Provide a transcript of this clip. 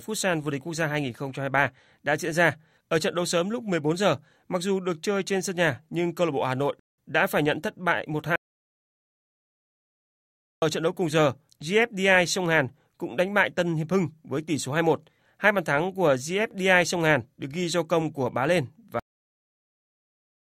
Futsal vô địch quốc gia 2023 đã diễn ra. Ở trận đấu sớm lúc 14 giờ, mặc dù được chơi trên sân nhà nhưng câu lạc bộ Hà Nội đã phải nhận thất bại 1-2 ở trận đấu cùng giờ, GFDI Sông Hàn cũng đánh bại Tân Hiệp Hưng với tỷ số 2-1. Hai bàn thắng của GFDI Sông Hàn được ghi do công của Bá Lên và